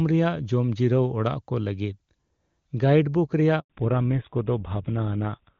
ᱨᱮᱭᱟᱜ ᱡᱚᱢᱡᱤᱨᱟᱹᱣ ᱚᱲᱟᱜ ᱠᱚ ᱞᱟᱹᱜᱤᱫ ᱜᱟᱭᱤᱰᱵᱩᱠ ᱨᱮᱭᱟᱜ ᱯᱚᱨᱟᱢᱮᱥ ᱠᱚᱫᱚ ᱵᱷᱟᱵᱱᱟ ᱟᱱᱟᱜ